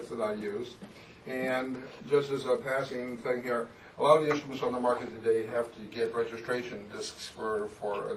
that I use. And just as a passing thing here, a lot of the instruments on the market today have to get registration discs for, for